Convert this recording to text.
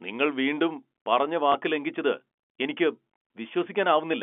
നിങ്ങൾ വീണ്ടും പറഞ്ഞ വാക്ക് ലംഘിച്ചത് എനിക്ക് വിശ്വസിക്കാനാവുന്നില്ല.